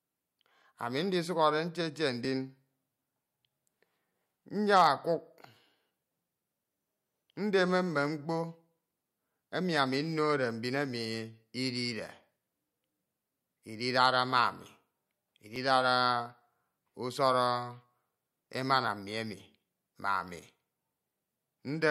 ami ndisukhode ntetie ndin nda akuk ndeme mme mkpo emi ami nnode mme mbin emi idide ididara ma ami, ididara usorọ emana mmi emi ma ami ndep